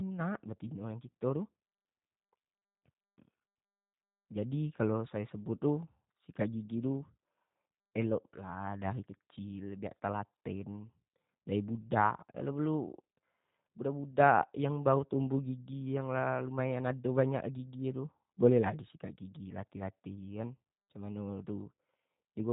nak betino tu, jadi sayo sebut ko sikat gigi tu elok lah darimkecil biak telaten dari budak, budak-budak yang baru tumbuh gigi yang lumayan ado banyak gigi bolej lah sikat gigi yang hati-hati